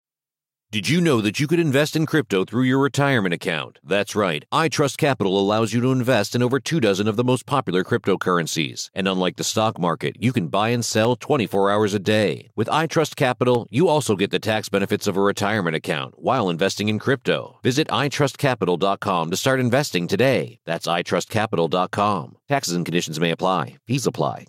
Did you know that you could invest in crypto through your retirement account? That's right. iTrust Capital allows you to invest in over two dozen of the most popular cryptocurrencies. And unlike the stock market, you can buy and sell 24 hours a day. With iTrust Capital, you also get the tax benefits of a retirement account while investing in crypto. Visit itrustcapital.com to start investing today. That's itrustcapital.com. Taxes and conditions may apply. Fees apply.